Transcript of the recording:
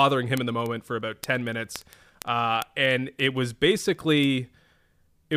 bothering him in the moment for about ten minutes, uh, and it was basically it